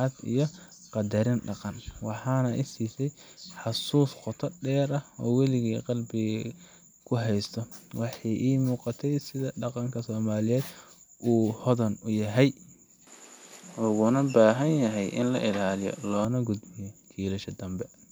iyo qadarin dhaqan, waxayna i siisay xasuus qoto dheer oo aan wali qalbigeyga ku haysto. Waxa ii muuqatay sida dhaqanka Soomaaliyeed uu u hodan yahay, uguna baahan yahay in la ilaaliyo loona gudbiyo jiilasha dambe.